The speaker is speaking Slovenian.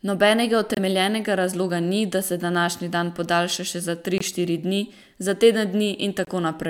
Nobenega utemeljenega razloga ni, da se današnji dan podaljša še za tri, štiri dni, za teden dni in tako naprej.